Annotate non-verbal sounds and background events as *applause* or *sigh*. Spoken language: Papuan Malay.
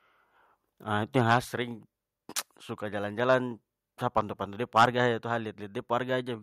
*hesitation* itu yang sa sering *noise* suka jalan-jalan, sa pantau-pantau de pu harga saja to, sa lihat-lihat de pu harga saja